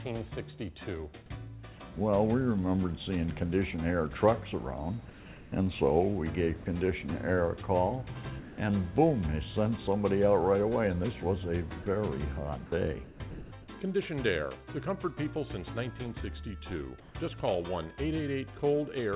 1962. Well, we remembered seeing Conditioned Air trucks around, and so we gave Conditioned Air a call, and boom, they sent somebody out right away, and this was a very hot day. Conditioned Air, to comfort people since 1962. Just call 1-888-COLD-AIR